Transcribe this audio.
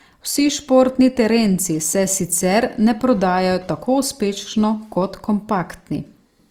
Vsi športni terenci se sicer ne prodajajo tako uspešno kot kompaktni.